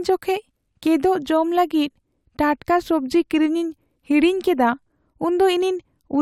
ᱡᱚᱠᱷᱮᱡ ᱠᱮᱫᱳᱜ ᱡᱚᱢ ᱞᱟᱹᱜᱤᱫ ᱴᱟᱴᱠᱟ ᱥᱚᱵᱡᱤ ᱠᱤᱨᱤᱧᱤᱧ ᱦᱤᱲᱤᱧ ᱠᱮᱫᱟ ᱩᱱᱫᱚ ᱤᱧᱤᱧ